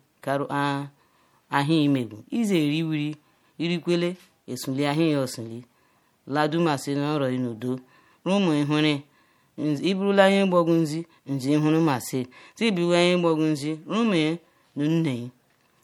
garu kpo ewhi megu Iziriwuri, irikwole Isali ewhi osali Ladumasi oro nu udo Rumuyi huri Ibula nye gbogunzi nzi hurumasi, siibula nye gbogunzi Rumuyi nu nneyi